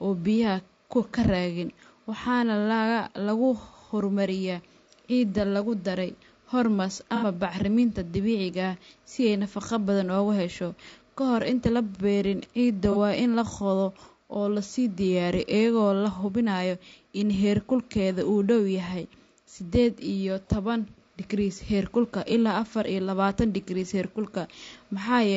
oo aan biyuhu ka raagin, waxaana lagu horumariyaa ciidda lagu daray humus ama bacriminta dabiiciga ah si ay nafaqo badan ugu hesho. Kahor inta aan la beerin, ciidda waa in la qodo oo loo sii diyaariyaa iyadoo la hubinayo in heer kulkeeda uu ku dhow yahay sided iyo toban dikris herkulka ilaa afar iyo labatan dikris herkulka , maxaa